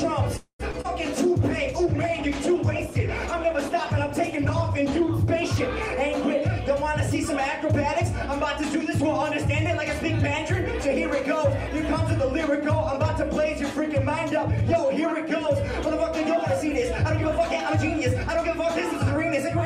Donald Trumps, fucking toupee, ooh man, you're too wasted. I'm never stopping, I'm taking off in dude's spaceship. Ain't quit, don't wanna see some acrobatics? I'm about to do this, we'll understand it like a thick mandarin. So here it goes, here comes with the lyrical. I'm about to blaze your freaking mind up. Yo, here it goes. Motherfucker, you wanna see this? I don't give a fuck, yeah, I'm a genius. I don't give a fuck, this is the realness. Have you